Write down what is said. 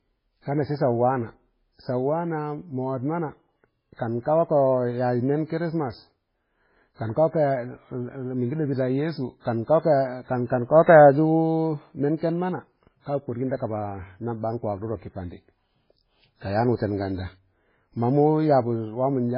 ka nasẹ saụ waana, saụ waana ma wat mana, kan ka wakọ yaz mẹn kirismas, kaịn ka wako mini neẹn laị yẹsụ, kan ka wakọ yaaz mẹn kẹn mana, ka pọtgịn da kaba nam ɓaan kwagụtgọ kị pandị, ka yaan wụtẹn ganda ma mụ yabụt wamọ njaan